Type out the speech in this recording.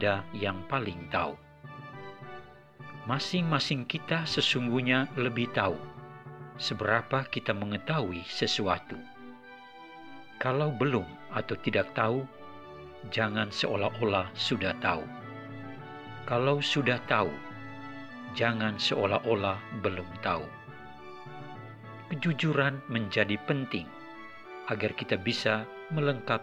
ada yang paling tahu. Masing-masing kita sesungguhnya lebih tahu seberapa kita mengetahui sesuatu. Kalau belum atau tidak tahu, jangan seolah-olah sudah tahu. Kalau sudah tahu, jangan seolah-olah belum tahu. Kejujuran menjadi penting agar kita bisa melengkapi